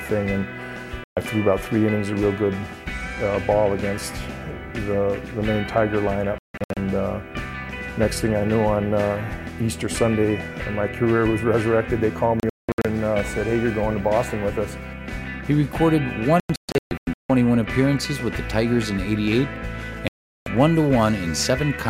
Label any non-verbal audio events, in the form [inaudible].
thing. And I threw about three innings of real good uh, ball against the, the main Tiger lineup, and uh, next thing I knew, on uh, Easter Sunday, my career was [laughs] resurrected. They called me over and uh, said, "Hey, you're going to Boston with us." He recorded one save in 21 appearances with the Tigers in '88 1 to 1 in seven